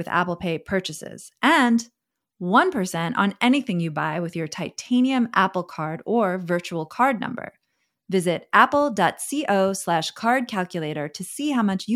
with Apple Pay purchases and 1% on anything you buy with your titanium Apple Card or virtual card number. Visit apple.co slash card calculator to see how much you